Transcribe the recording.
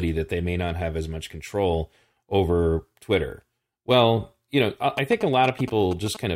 that they may not have as much control over Twitter? Well, you know, I think a lot of people just kind